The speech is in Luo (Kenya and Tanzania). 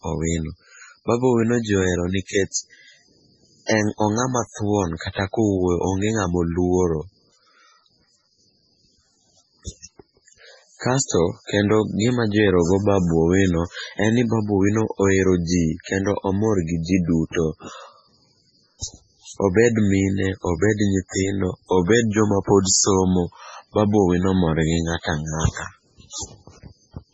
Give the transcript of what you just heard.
Owino. Babu Owino jii ohero nikech en ong'ama thuon kata kowuoyo onge ng'ama oluoro. Kasto kendo gima ji oherogo Babu Owino en ni Babu Owino oheroji kendo omor gi jii duto. Obed mine, obed nyithindo, obed joma pod somo, Babu Owino mor gi ng'ata ang'ata.